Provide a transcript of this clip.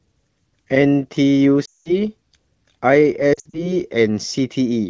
N T U C I S D and C T E